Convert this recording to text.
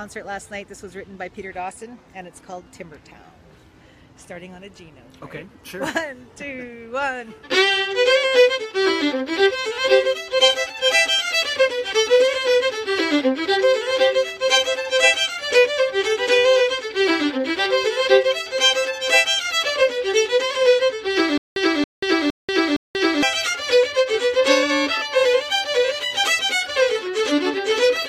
concert last night. This was written by Peter Dawson, and it's called Timber Town, starting on a G note. Right? Okay, sure. One, two, one.